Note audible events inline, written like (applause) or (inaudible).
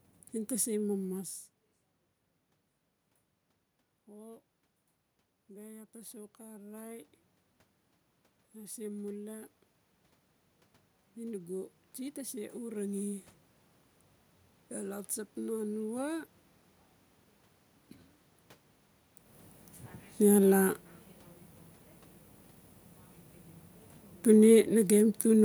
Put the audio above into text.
siin tase mamas. O bia iaa ta sok ararai iaa se mula mi nugu tsie tase urange iaa laa tsap nanua iaa laa (noise) tuni na gem pu